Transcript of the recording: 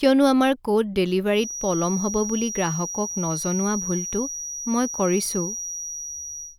কিয়নো আমাৰ ক'ড ডেলিভাৰীত পলম হ'ব বুলি গ্ৰাহকক নজনোৱা ভুলটো মই কৰিছোঁ।